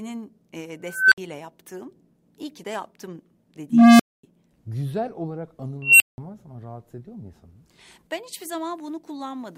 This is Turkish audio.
Neşe'nin e, desteğiyle yaptığım, iyi ki de yaptım dediğim güzel olarak anılmak zaman zaman rahatsız ediyor mu insanı? Ben hiçbir zaman bunu kullanmadım.